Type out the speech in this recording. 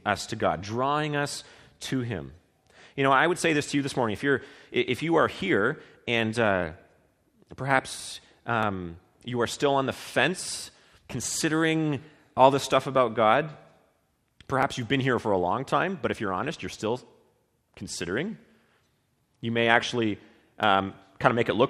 us to God, drawing us to Him. You know, I would say this to you this morning. If, you're, if you are here and uh, perhaps um, you are still on the fence considering all this stuff about God, perhaps you've been here for a long time, but if you're honest, you're still considering. You may actually um, kind of make it look